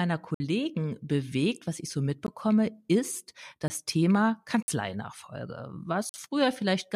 meiner Kollegen bewegt, was ich so mitbekomme, ist das Thema Kanzleinachfolge, was früher vielleicht